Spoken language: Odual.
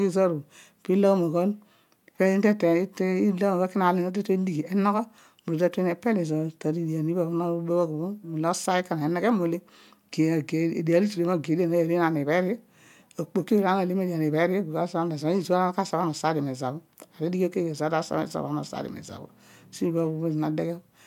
ezoor bho pin iloghom aghol iloghom eghol kin aar olo eena tetue edigh enogho molo ta tue ni apel ezoor tari edian bho ezoor no bebhiiy obho edian olo itu dio mage edian ibham gha dio mobaraka ibher io ar bho adighi bho keghe okpo izuan bo mologh teedian bho ulogh io aar bho adighi keghe ana usa mezo ama osa dio mezo bho ibha bho pa aar olo aami